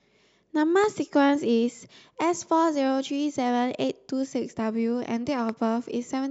number sequence is S four zero three seven eight two six W and date of birth is seventeen